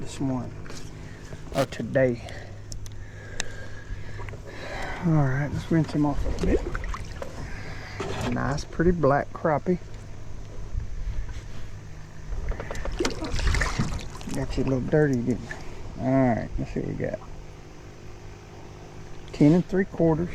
this morning. Or today. Alright, let's rinse him off a bit nice pretty black crappie got you a little dirty didn't you? all right let's see what we got 10 and 3 quarters